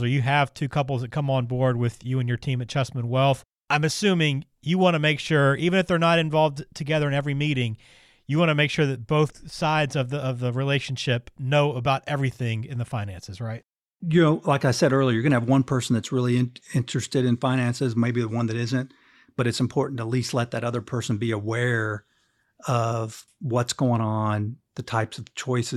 or you have two couples that come on board with you and your team at Chessman Wealth, I'm assuming you want to make sure, even if they're not involved together in every meeting, you want to make sure that both sides of the of the relationship know about everything in the finances, right? You know, like I said earlier, you're going to have one person that's really in, interested in finances, maybe the one that isn't, but it's important to at least let that other person be aware of what's going on, the types of choices